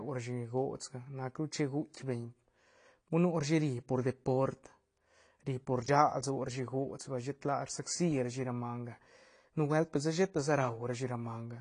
seurashi gots nac ru chi guitk beñ hui nurashi ri por deport ri por sag lsorashi gots shet ladi rsac si rashi ra manga nubuelt pa sa sheta sa raurashi ra manga